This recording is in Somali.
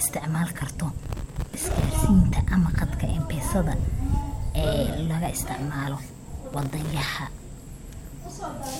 istacmalikarto is garsinta ama qadka m-pesada gala isticmalo wadanyahay.